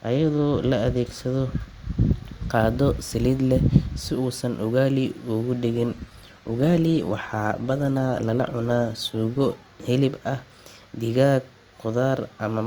iyadoo loo adeegsado qaaddo saliid leh si uusan ugu dhegin. Ugali waxaa badanaa lala cunaa suugo hilib ah, digaag, khudaar ama